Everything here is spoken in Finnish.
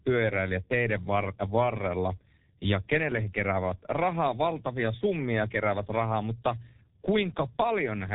pyöräilijät teidän var- varrella? Ja kenelle he keräävät rahaa? Valtavia summia keräävät rahaa, mutta kuinka paljon he